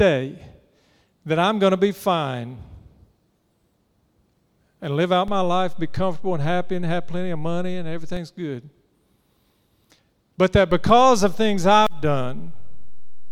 today that I'm going to be fine and live out my life, be comfortable and happy and have plenty of money and everything's good, but that because of things I've done,